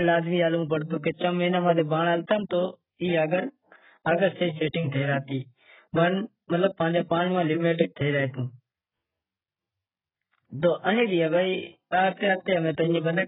بھالو تھے زاتو بھائی اگتے امیں ای بدہا